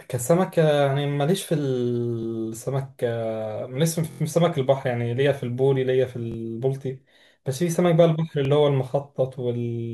كسمكة يعني ماليش في السمك ماليش في سمك البحر يعني ليا في البوري ليا في البلطي بس في سمك بقى البحر اللي هو المخطط وال...